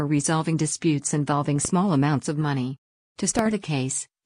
resolving disputes involving small amounts of money. To start a case,